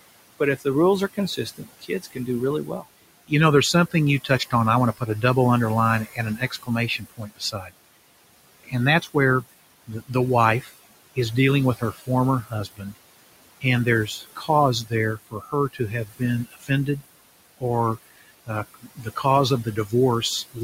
but if the rules are consistent, kids can do really well. Mm-hmm. You know, there's something you touched on. I want to put a double underline and an exclamation point beside. And that's where the, the wife is dealing with her former husband, and there's cause there for her to have been offended or uh, the cause of the divorce